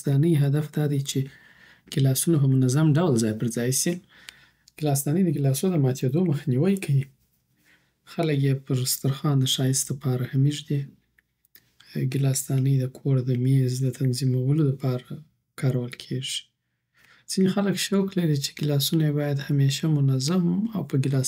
دانی هدف دا دی چې ګيلاسونه په منظم ډول ځای پر ځای سی کیلاس دا نی د ګيلاسونو د ماتېدو مخنیوی کوی خلک یی پر سترخوان د ښایست دپاره هم ایږدی کیلاس دانی د کور د میز د تنظيم ولو د پاره کارول کېږي ځینی خلک شوق لری چی ګیلاسونه یی باید همیشه منظم او په ګیلاس